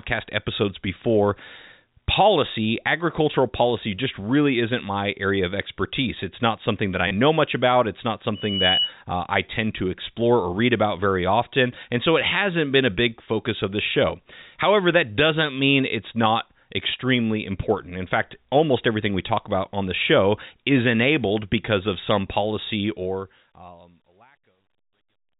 podcast episodes before, policy, agricultural policy, just really isn't my area of expertise. It's not something that I know much about. It's not something that uh, I tend to explore or read about very often. And so it hasn't been a big focus of the show. However, that doesn't mean it's not extremely important. In fact, almost everything we talk about on the show is enabled because of some policy or um, a lack of regulation